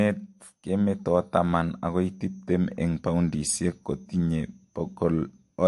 kemeto taman akoi tiptem eng' poundisiek kotitinye bokol